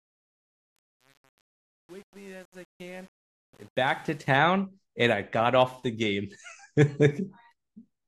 of that like you know area as quickly as I can, back to town, and I got off the game.